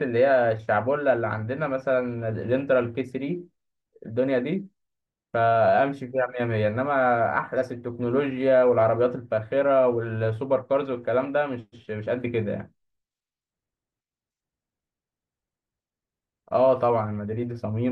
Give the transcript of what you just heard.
اللي هي الشعبولة اللي عندنا مثلا الانترا الكي 3 الدنيا دي فامشي فيها 100 100 انما احدث التكنولوجيا والعربيات الفاخره والسوبر كارز والكلام ده مش مش قد كده يعني اه طبعا مدريد صميم